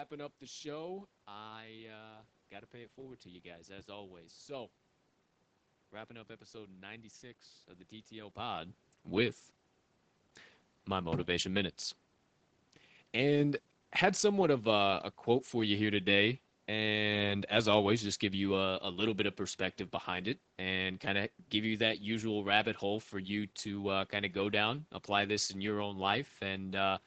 up the show I uh, got to pay it forward to you guys as always. So, wrapping up episode 96 of the TTL pod with my motivation minutes. And had somewhat of a, a quote for you here today. And as always, just give you a, a little bit of perspective behind it and kind of give you that usual rabbit hole for you to uh, kind of go down, apply this in your own life, and uh,